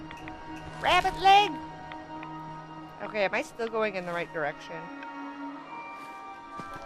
Rabbit leg! Okay, am I still going in the right direction?